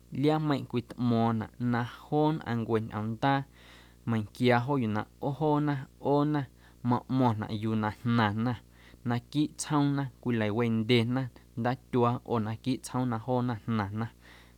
Liaameiⁿꞌ cwitꞌmo̱o̱naꞌ na joo nnꞌaⁿncue ñꞌomndaa meiⁿquia joo yuu na ꞌoo joona ꞌoona maꞌmo̱ⁿnaꞌ yuu na jnaⁿna naquiiꞌ tsjoomna cwilawendyena ndatyuaa oo naquiiꞌ tsjoom na joona jnaⁿna.